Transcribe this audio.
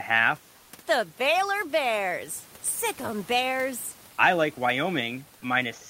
half the Baylor Bears. Sick 'em, Bears. I like Wyoming minus